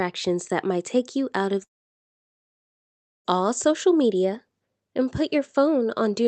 distractions that might take you out of all social media and put your phone on Do